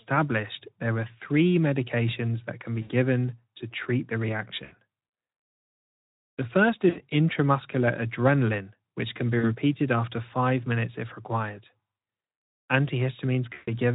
established, there are three medications that can be given to treat the reaction. The first is intramuscular adrenaline, which can be repeated after five minutes if required. Antihistamines can be